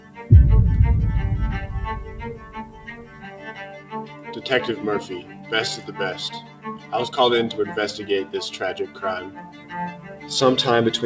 Detective Murphy, best of the best. I was called in to investigate this tragic crime sometime between